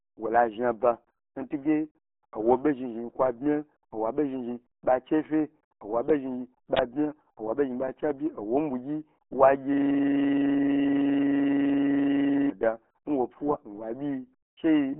wola zhabo nwabo zhn zhn kwa bmi owa bo bo zhn zhn ba che fe owo bo zhn ba bma owa bo zhi zhin ba che be owo bu wagye da nwo funwa nwa byiyi